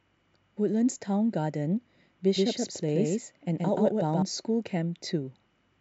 Woodlands Town Garden Bishops Place and Outward Bound School Camp two